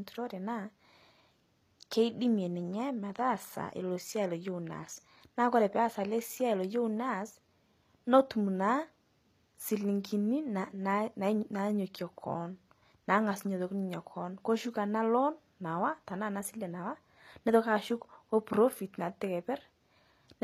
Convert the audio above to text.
enturore naa, keidime ninye metaasa ilo siai loyeu neas, naa kore peas ale siai loyeu neas netum naa silinkini naa nany nanyokie koon naang'asunye atoki ninye koon, koshuk ana loon tanaa ana sile nawa neitoki ashuk o profit natii tekeperr,